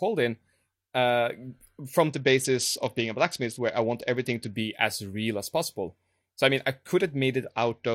hold in uh, from the basis of being a blacksmith where i want everything to be as real as possible so i mean i could have made it out of